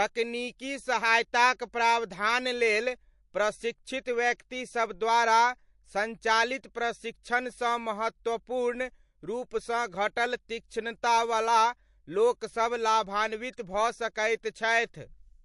तकनीकी सहायताक प्रावधान लेल प्रशिक्षित व्यक्तिसब द्वारा सञ्चालित प्रशिक्षणसँ महत्वपूर्ण रूपसँ घटल तीक्ष्णता वला लोकसब लाभान्वित भऽ सकैत छथि।